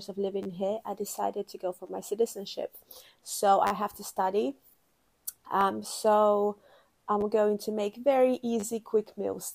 of living here, I decided to go for my citizenship. So I have to study. Um, so I'm going to make very easy, quick meals